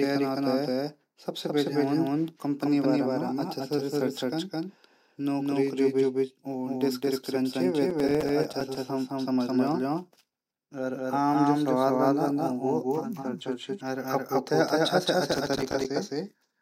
तैयारी कनो तै सबसे पैली हमन कम्पनी बारे मा रिसर्च कन। नौकरी जू भी डिसकिरप्शन वेथे अछा से शमझण और आम जू सवाल रैदा ऊतर और अफ थै अछा से अछा तरीके से